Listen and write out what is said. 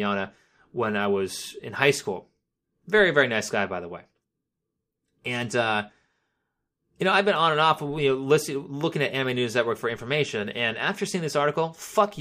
Mignogna when I was in high school. Very, very nice guy, by the way. And uh, you know, I've been on and off, you know, listen, looking at Anime News Network for information. And after seeing this article, fuck